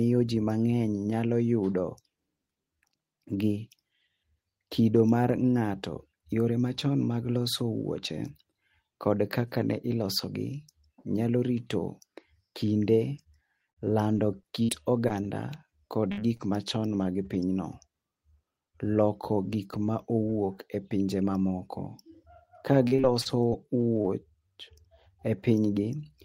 miyo ji mang'eny nyalo yudo gi. Kido mar ng'ato, yore mang'eny mar loso wuoche kod kaka ne ilseo gi nyalo rito kinde lando ki oganda kod gik ma chon mar pinyno. Loko gik ma owuok pinje ma ma moko ka gi loso wuoch e piny gi,